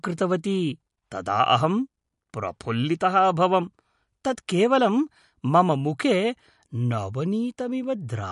कृतवती तदा अहं प्रफुल्लितः अभवम् । तत् केवलं मम मुखे नवनीतमिव